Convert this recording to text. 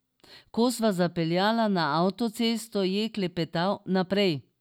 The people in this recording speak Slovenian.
Ko sva zapeljala na avtocesto, je klepetal naprej.